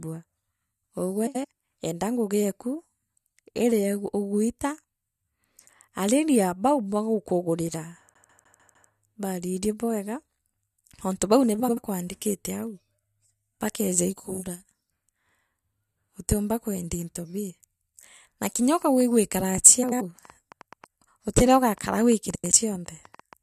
ugwe enda ngugi eku iria ugwita aariria bau bagukugurira baaririe bwiga nontu bau nibo bakwaandikitiau baakeja iikura utiumba kwendia iintobii na kinyokauga igwikarechio au utiriogakara wikire chionthe